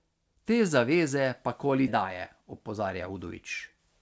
Te zaveze pa koalicija daje, opozarja Udovič.